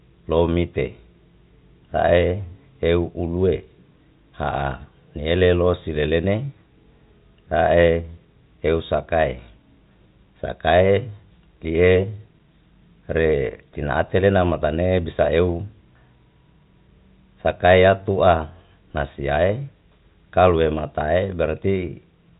lou mite lae eu ulue ha'a niele lo silelene lae eu sakae sakae lie re tina atere na matane bisa eu sakae yatu'a nasiae kalue matae berati